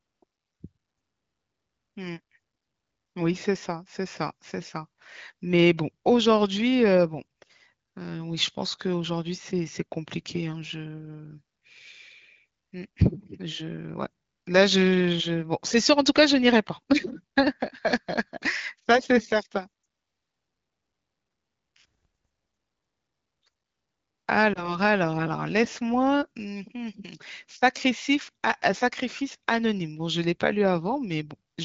Hmm. Oui, c'est ça, c'est ça, c'est ça. Mais bon, aujourd'hui, euh, bon, euh, oui, je pense qu'aujourd'hui, c'est c'est compliqué. hein, je, Hmm. je, ouais. Là, je, je, bon, c'est sûr, en tout cas, je n'irai pas. Ça, c'est certain. Alors, alors, alors, laisse-moi. Hum, hum, hum. Sacrifice, a- a- sacrifice anonyme. Bon, je ne l'ai pas lu avant, mais bon,